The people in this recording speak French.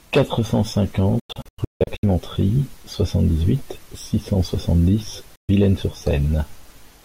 quatre cent cinquante rue de la Clémenterie, soixante-dix-huit, six cent soixante-dix, Villennes-sur-Seine